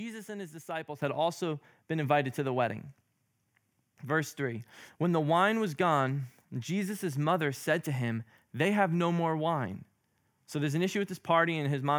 Jesus and his disciples had also been invited to the wedding. Verse 3 When the wine was gone, Jesus' mother said to him, They have no more wine. So there's an issue with this party, and his mom